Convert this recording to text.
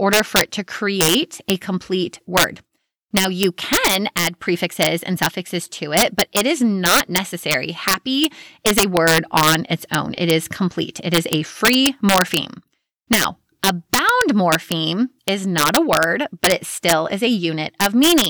order for it to create a complete word. Now, you can add prefixes and suffixes to it, but it is not necessary. Happy is a word on its own. It is complete. It is a free morpheme. Now, a bound morpheme is not a word, but it still is a unit of meaning.